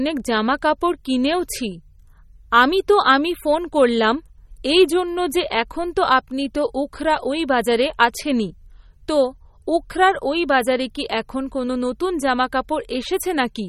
অনেক জামাকাপড় কিনেওছি, আমি তো আমি ফোন করলাম এই জন্যে যে এখন তো আপনি তো উখরা ওই বাজারে আছেনই; তো উখরার ওই বাজারে কি এখন কোনো নতুন জামাকাপড় এসেছে নাকি?